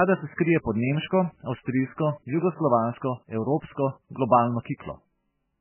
se skrije pod nemško, avstrijsko, jugoslovansko, evropsko, globalno kiklo.